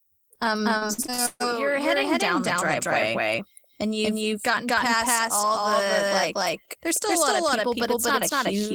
Um, so you're heading down the driveway and you've gotten past all the like there's still a lot of people, but it's not a huge,